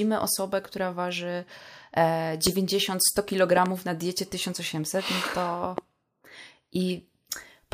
osobę, która waży e, 90-100 kg na diecie 1800, no to i